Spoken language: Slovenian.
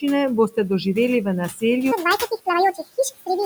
boste doživeli v naselju dvajsetih plavajočih hišk sredi